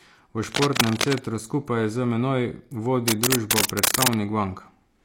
V športnem centru skupaj z menoj vodi družbo predstavnik bank.